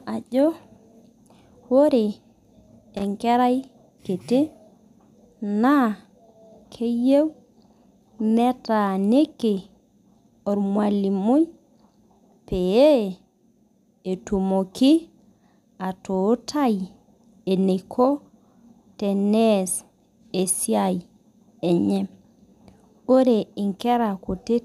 ajo ore enkerai nkiti na keyieu netaaniki ormalimui peyiebl etumoki atuutai eniko teneas esiai enye ore nkera kutitik